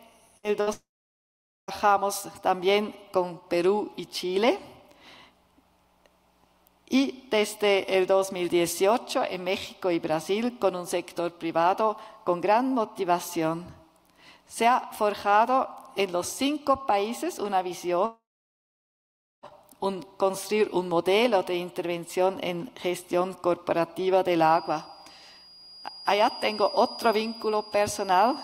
el trabajamos también con Perú y Chile. Y desde el 2018 en México y Brasil con un sector privado con gran motivación. Se ha forjado en los cinco países una visión construir un modelo de intervención en gestión corporativa del agua allá tengo otro vínculo personal con